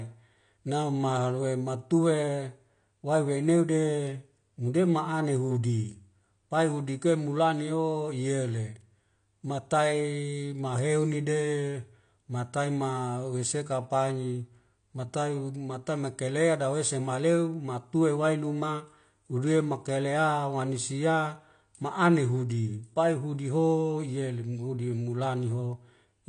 e na'uma haluwei matua e waibeuneu de mudem ma ane hudi pai hudi kemulane o yele matae maheou ni de matai ma weseka painyi mataig matai mekelea dawese mahleou matua iwai luma hule makailea wanusia ma'ane hudi pai hudi ho yelem mudi mulani ho